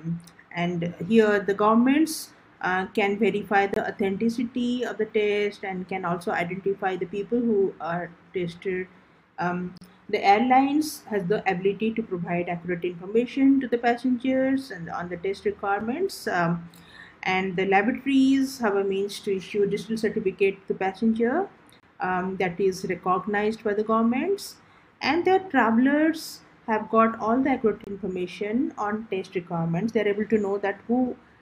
and here the governments uh, can verify the authenticity of the test and can also identify the people who are tested. Um, the airlines has the ability to provide accurate information to the passengers and on the test requirements. Um, and the laboratories have a means to issue digital certificate to the passenger um, that is recognized by the governments and their travelers have got all the accurate information on test requirements they're able to know that who